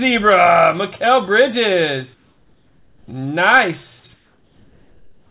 zebra! Mikal Bridges. Nice.